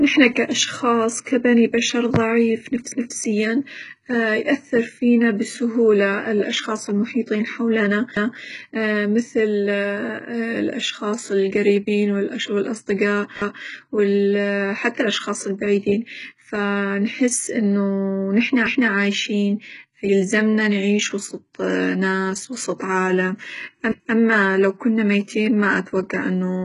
نحنا كأشخاص كبني بشر ظعيف نفسيًا، يؤثر فينا بسهولة الأشخاص المحيطين حولنا مثل: الأشخاص القريبين، -والأش- والأصدقاء، -وال- حتى الأشخاص البعيدين ف نحس إنه نحنا عايشين، يلزمنا نعيش وسط ناس، وسط عالم، أما لو كنا ميتين ما أتوقع إنه